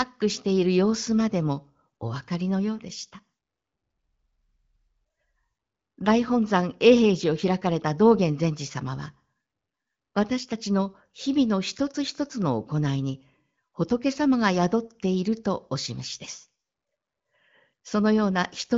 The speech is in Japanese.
苦している様子までもお分かりのようでした。大本山永平寺を開かれた道元禅師様は、私たちの日々の一つ一つの行いに仏様が宿っているとお示しです。そのような一